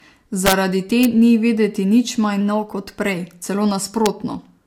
Zaradi te ni videti nič manj nov kot prej, celo nasprotno.